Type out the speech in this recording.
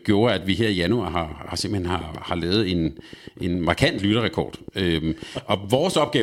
gjorde, at vi her i januar har, har simpelthen har, har lavet en, en markant lytterrekord. Øhm, og vores opgave,